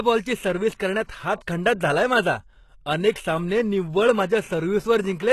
बॉलची service करण्यात हातखंडाच झालाय माझा. अनेक सामने निव्वळ माझ्या सर्व्हिसवर जिंकलेत